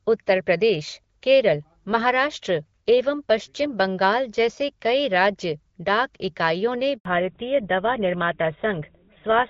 उत्तर प्रदेश, केरल, महाराष्ट्र एवं पश्चिम बंगाल जैसे कई राज्य डाक इकाइयों ने भारतीय दवा निर्माता संघ, स्वास्थ्य